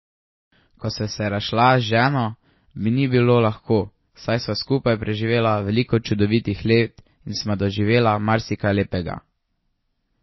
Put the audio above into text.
Ko sva se razšla z ženo, mi ni bilo lahko, saj sva skupaj preživela veliko čudovitih let in sva doživela marsikaj lepega.